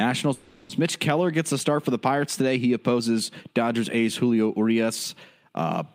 Nationals. Mitch Keller gets a start for the Pirates today. He opposes Dodgers ace Julio Urias. Uh,